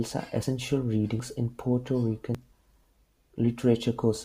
are essential readings in Puerto Rican literature courses.